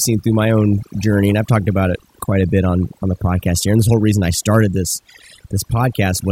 seen through my own journey, and I've talked about it quite a bit on on the podcast here. And this whole reason I started this this podcast was